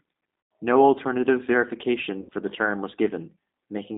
No alternative verification for the term was given, making